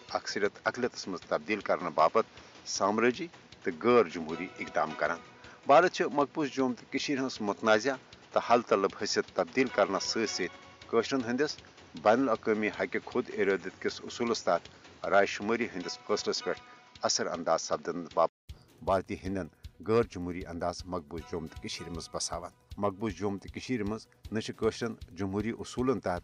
اکثریت اقلیتس مز تبدیل کرنے باپت سامرجی تو غیر جمہوری اقدام کران بھارت مقبوض جوم تو ہز متنازع تو حل طلب حیثیت تبدیل کرنا کر ہندس بین الاقوامی حقہ خود ارادت کس اصولس تحت رائے شماری ہندس فیصلس پہ اثر انداز سپدن باپت بھارتی ہندن غیر جمہوری انداز مقبوض جوم تو مز بساوان مقبوض جوم تو مز نشن جمہوری اصولن